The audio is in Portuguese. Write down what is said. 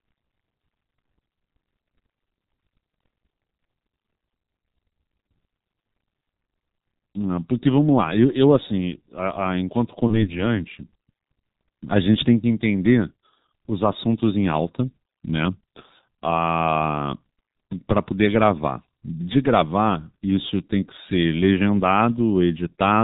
né? Porque vamos lá, eu, eu, assim, a- a- enquanto comediante, a gente tem que entender os assuntos em alta, né? Ah, para poder gravar. De gravar, isso tem que ser legendado, editado,